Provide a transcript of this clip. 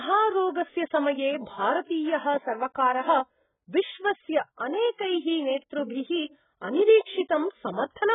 महारोगस्य समये भारतीयः सर्वकारः विश्वस्य अनेकैः नेतृभिः अनिरीक्षितं समर्थनं